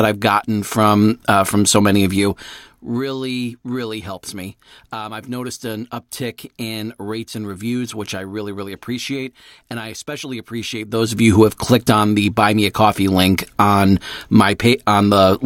I've gotten from uh, from so many of you really really helps me. Um, I've noticed an uptick in rates and reviews, which I really really appreciate, and I especially appreciate those of you who have clicked on the buy me a coffee link on my on the